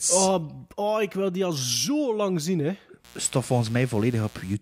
Oh, oh, ik wil die al zo lang zien, hè. Stof volgens mij volledig op